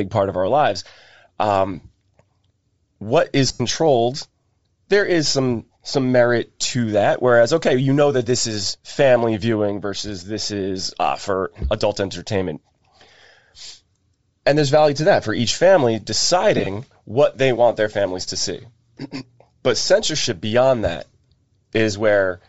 part of our lives. Um, what is controlled, there is some some merit to that. Whereas, okay, you know that this is family viewing versus this is uh, for adult entertainment. And there's value to that for each family deciding what they want their families to see. but censorship beyond that is where